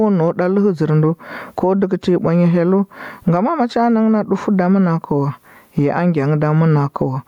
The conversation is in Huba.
nau ɗa lehe dȝar ndeu ko dekete nyi bwanya hello ngama macha nengh na dufu da menakeu ya o gya nghe da menakeu wa